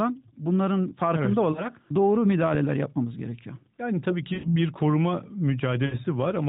bunların farkında evet. olarak doğru müdahaleler yapmamız gerekiyor. Yani tabii ki bir koruma mücadelesi var ama